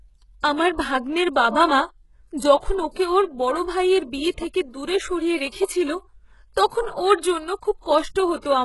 আমার ভাগ্নের বাবা মা যখন ওকে ওর বড় ভাইয়ের বিয়ে থেকে দূরে সরিয়ে রেখেছিল তখন ওর জন্য খুব কষ্ট হত